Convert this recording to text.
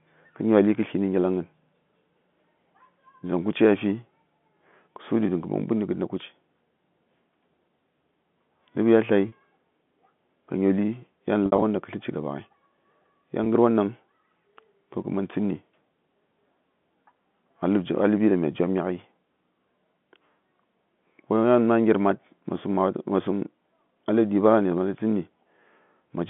kə nyali kətli nə ngelaŋghən dzaŋ kuci ya fi kə sughəɗi dən kəman mbuni kə ndai kuci ləb ya tla ka nyoli yan la won ɗa kasəŋ ci gaɓa ghai yan ghərwon ɗaŋ toh kəman tsəni a ləb ja a ləɓi ɗaŋ mya djwami ghayi koyan ma nger ma:d a sum a ləb ɗiɓarghənes məsəŋ tsəni ma ci